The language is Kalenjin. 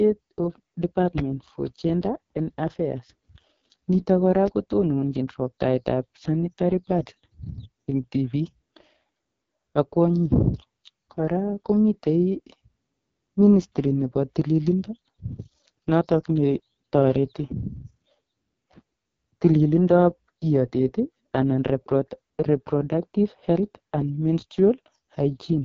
komii 'ministry'nebo tililindo notok netoretii tililindop iotet notok Koo 'reproductive health and menstrual hygiene'